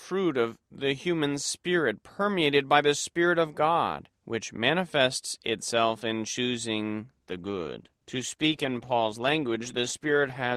fruit of the human spirit permeated by the Spirit of God, which manifests itself in choosing the good. To speak in Paul's language, the spirit has